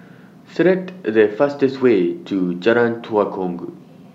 Select The fastest Way to Jalan Tua Kong